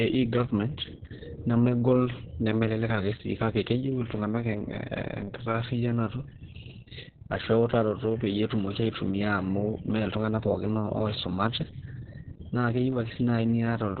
eGovernment nemegol nemelelek ake sii kake keyieu iltung'anak enkitaarrianoto ashua ewutaroto peyie etumoki aitumia amu mee iltung'anak pooki oisumate, naa keyieu ake sii naai niyata